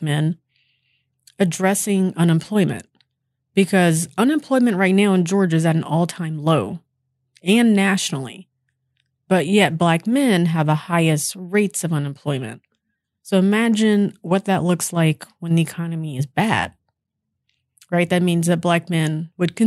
men, addressing unemployment, because unemployment right now in Georgia is at an all time low and nationally. But yet, black men have the highest rates of unemployment. So imagine what that looks like when the economy is bad, right? That means that black men would